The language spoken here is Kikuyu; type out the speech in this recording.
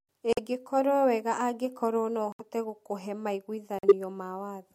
ĩngĩkorwo wega angĩkorwo no hote gùkũhe maĩgwithanio ma watho